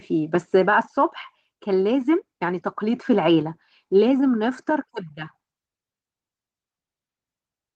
فيه بس بقى الصبح كان لازم يعني تقليد في العيلة لازم نفطر كبدة